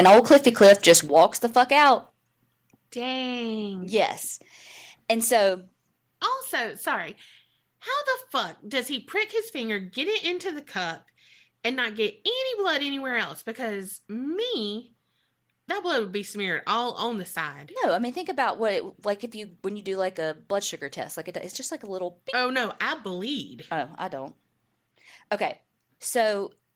old Cliffy Cliff just walks the fuck out. Dang. Yes. And so. Also, sorry. How the fuck does he prick his finger, get it into the cup, and not get any blood anywhere else? Because me, that blood would be smeared all on the side. No, I mean think about what it, like if you when you do like a blood sugar test, like it, it's just like a little. Beep. Oh no, I bleed. Oh, I don't. Okay, so